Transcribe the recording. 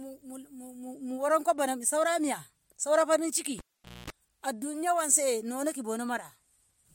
mu- muwaranko bono saura miya saura farin ciki' a duniya wanse noni ki boni mara,